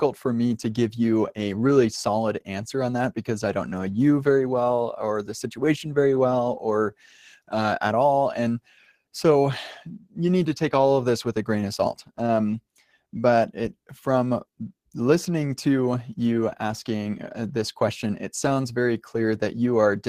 for me to give you a really solid answer on that because I don't know you very well or the situation very well or uh, at all. And so you need to take all of this with a grain of salt. Um, but it, from listening to you asking uh, this question, it sounds very clear that you are